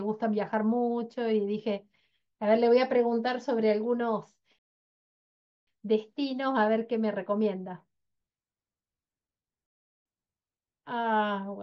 gusta viajar mucho y dije, a ver, le voy a preguntar sobre algunos destinos, a ver qué me recomienda. Ah,